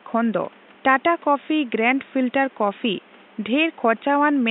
ᱠᱷᱚᱱᱫᱚ Tata coffee grand filter coffee ᱰᱷᱮᱨ ᱠᱷᱚᱨᱪᱟᱣᱟᱱ